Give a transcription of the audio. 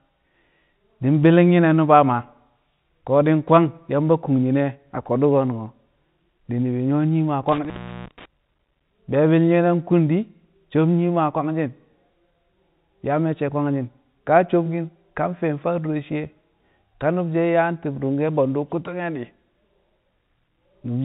shi̱ bi̱li̱ng nyine nyi̱ nu̱ba Maa ko̱ dɪ kwad Yamba kung a ko̱du̱ ko̱nu̱n di̱ nyi̱ nyu̱wo̱ nyii Maa be̱e̱bi̱l nye̱ na di̱ kun di̱ sob nyii Maa kwangshi̱n yaa macce̱l kwangshi̱n ka sobkin ka bwe̱ndu̱ faa dure shiye ka nu̱bu̱ she̱ yaa ti̱b ru̱ngke̱ bwe̱ndu̱ ku̱tu̱ng e̱ di̱ nu̱bu̱